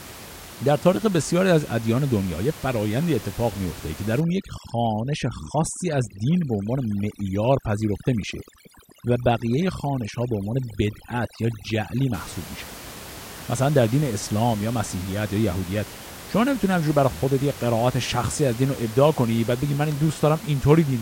در تاریخ بسیاری از ادیان دنیا یه فرایندی اتفاق میفته که در اون یک خانش خاصی از دین به عنوان معیار پذیرفته میشه و بقیه خانش ها به عنوان بدعت یا جعلی محسوب میشن مثلا در دین اسلام یا مسیحیت یا یهودیت شما نمیتونی همجور برای خودت یه قرائت شخصی از دین رو ابداع کنی بعد بگی من این دوست دارم اینطوری دین